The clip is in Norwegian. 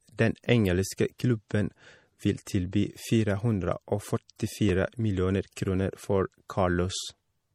den engelske klubben vil tilby 4 44 millioner kroner for Carlos.